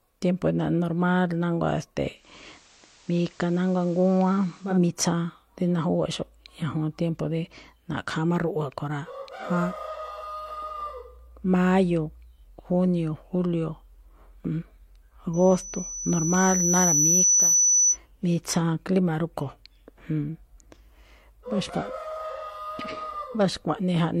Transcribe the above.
tiempo dí naꞌne normal nánguá mika, nánguá ngúwán, mbá mitsaan dí ná júwa̱ꞌxo̱ꞌ ñajuun tiempo dí na̱ꞌkha̱a má ruꞌwa kho̱ rá, mayo, junio, julio, agosto, normal nára̱míka, mitsaan clima rúꞌkho̱. mbá xkuaꞌnii jaꞌnii